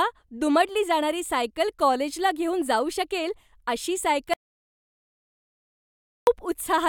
दुमडली जाणारी सायकल कॉलेजला घेऊन जाऊ शकेल, अशी सायकल खूप उत्साहात